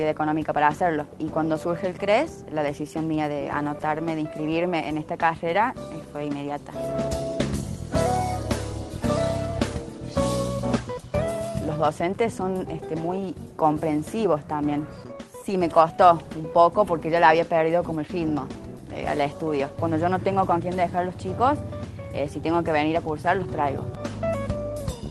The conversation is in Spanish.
económica para hacerlo. Y cuando surge el CRES, la decisión mía de anotarme, de inscribirme en esta carrera, eh, fue inmediata. Los docentes son este, muy comprensivos también. Sí, me costó un poco porque yo la había perdido como el ritmo eh, al estudio. Cuando yo no tengo con quién dejar los chicos, si tengo que venir a cursar, los traigo.